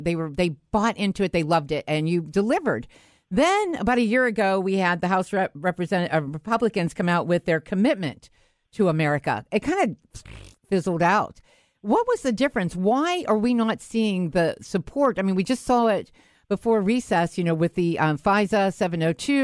they were they bought into it. They loved it, and you delivered. Then about a year ago, we had the House rep- representative uh, Republicans come out with their commitment to America. It kind of fizzled out. What was the difference? Why are we not seeing the support? I mean, we just saw it before recess, you know, with the um, FISA 702